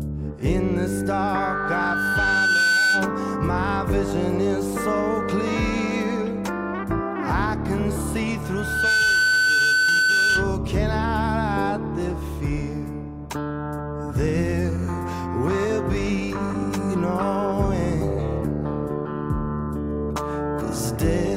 In this dark, I found a home. My vision is so clear. I can see through souls where people cannot hide their fear. There